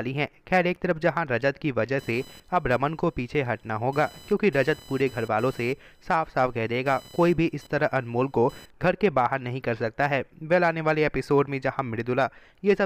वाली हैं खैर एक तरफ जहां रजत की वजह से अब रमन को पीछे हटना होगा क्योंकि रजत पूरे घर वालों से साफ साफ कह देगा कोई भी इस तरह अनमोल को घर के बाहर नहीं कर सकता है वेल आने वाले एपिसोड में जहाँ मृदुला ये सब